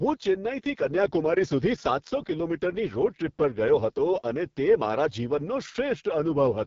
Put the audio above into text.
હું ચેન્નઈથી કન્યાકુમારી સુધી સાતસો કિમીની રોડ ટ્રીપ પર ગયો હતો અને તે મારા જીવનનો શ્રેષ્ઠ અનુભવ